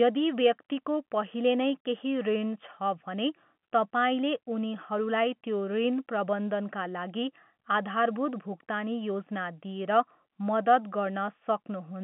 यदि व्यक्तिको पहिले नै केही ऋण छ भने तपाईँले उनीहरूलाई त्यो ऋण प्रबन्धनका लागि आधारभूत भुक्तानी योजना दिएर मद्दत गर्न सक्नुहुन्छ।